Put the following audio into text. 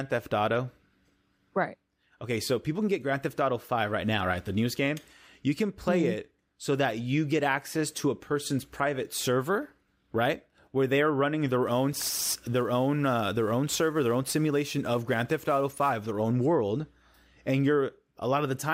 Theft Auto okay, so people can get Grand Theft Auto 5 right now, right? The news game. You can play mm-hmm. it so that you get access to a person's private server, right? Where they are running their own their own uh, their own server, their own simulation of Grand Theft Auto 5, their own world, and you're a lot of the